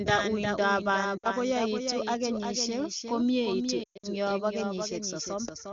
Nganda uindab banda koyaitu ak kenyisiek, komieitu en yombo kenyisiek 30